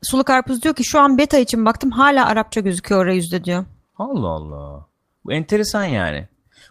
Sulu Karpuz diyor ki şu an beta için baktım hala Arapça gözüküyor oraya yüzde diyor. Allah Allah. Bu enteresan yani.